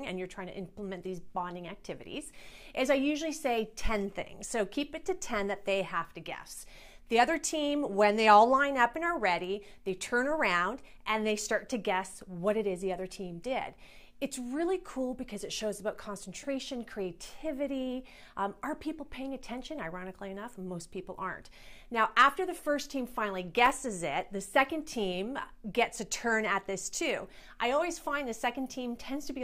and you're trying to implement these bonding activities is I usually say 10 things. So keep it to 10 that they have to guess. The other team, when they all line up and are ready, they turn around and they start to guess what it is the other team did. It's really cool because it shows about concentration, creativity. Um, are people paying attention? Ironically enough, most people aren't. Now, after the first team finally guesses it, the second team gets a turn at this too. I always find the second team tends to be